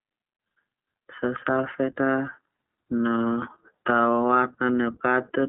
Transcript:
sasafen no tao warna lo katun